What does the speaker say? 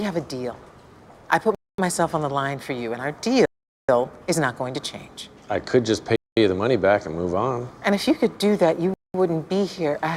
have a deal. I put myself on the line for you, and our deal is not going to change. I could just pay you the money back and move on. And if you could do that, you wouldn't be here